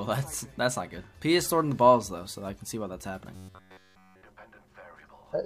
that's that's not good. Pee is stored in the balls though, so I can see why that's happening. I,